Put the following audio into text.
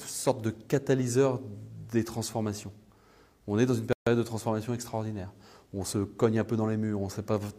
sorte de catalyseur des transformations. On est dans une période de transformation extraordinaire. On se cogne un peu dans les murs, on ne sait pas